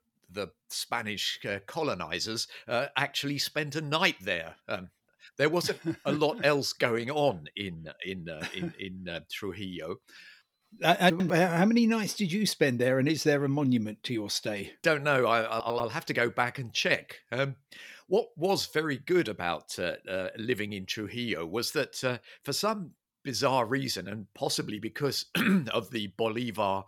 the Spanish uh, colonizers, uh, actually spent a night there. Um, there wasn't a lot else going on in in uh, in, in uh, Trujillo. And how many nights did you spend there? And is there a monument to your stay? Don't know. I, will have to go back and check. Um, what was very good about uh, uh, living in Trujillo was that uh, for some bizarre reason, and possibly because of the Bolivar